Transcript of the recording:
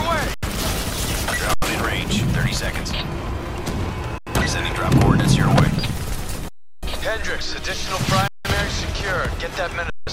range, 30 seconds. Sending drop coordinates your way. additional primary secure. Get that minister